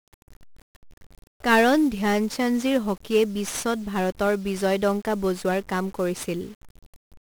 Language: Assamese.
কাৰণ ধ্যান চাঁদজীৰ হকীয়ে বিশ্বত ভাৰতৰ বিজয়ডংকা বজোৱাৰ কাম কৰিছিল।